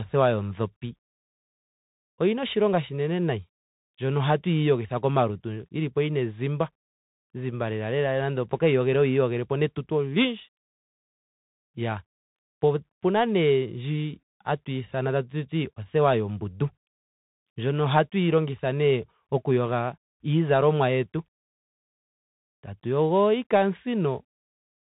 othewa yondhopi. Oyina oshilonga shinene nayi. Ndjono ohatu yi iyogitha komalutu, yinapo yina ezimba. ezimba lela lela nenge opokayiyogelo wa iyogelepo netutu olundji. Iyaa. Po opena nee ndji hatu ithana tatuti othewa yombundu. Ndjono ohatuyi longitha nee oku yoga iizalomwa yetu. tatu yogo iikamusino.